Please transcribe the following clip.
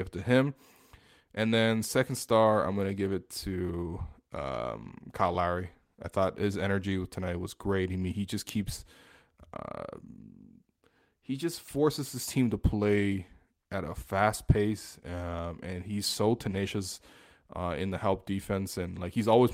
it to him. And then second star, I'm going to give it to um, Kyle Lowry. I thought his energy tonight was great. I mean, he just keeps um, he just forces his team to play at a fast pace, um, and he's so tenacious uh, in the help defense, and like he's always